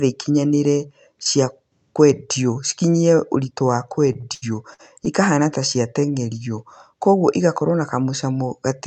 ikinyanĩre cia kwendio, ikinyĩe ũritũ wa kwendio, ikahana ka ciatengerio, koguo igakorwo na kamũcamo